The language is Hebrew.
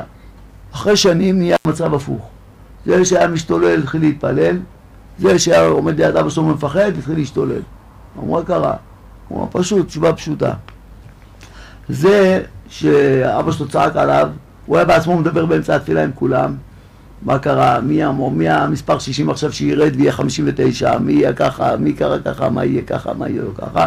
אחרי שנים נהיה מצב הפוך. זה שהיה משתולל התחיל להתפלל, זה שהיה עומד ליד אבא שלו ומפחד התחיל להשתולל. מה קרה? הוא אמר פשוט, תשובה פשוטה. זה שאבא שלו צעק עליו, הוא היה בעצמו מדבר באמצע התפילה עם כולם. מה קרה? מי, המור, מי המספר 60 עכשיו שירד ויהיה 59? מי יהיה ככה? מי קרה ככה? מה יהיה ככה? מה יהיה לא ככה?